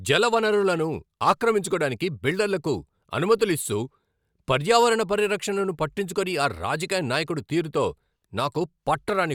జలవనరులను ఆక్రమించుకోడానికి బిల్డర్లకు అనుమతులు ఇస్తూ, పర్యావరణ పరిరక్షణను పట్టించుకోని ఆ రాజకీయ నాయకుడి తీరుతో నాకు పట్టరాని